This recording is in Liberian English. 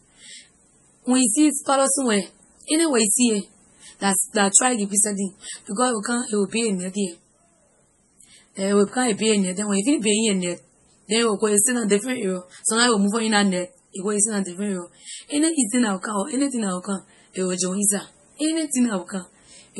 when you see spider somewhere, anywhere you see a la la trap a can be setting because a will come a will build a net here and a will come a build a net here when a finish building a net then a will go a sit down different area sometime a will move from in la net a go a sit down different area any eating la will come or anything la will come a will join inside anything la will come a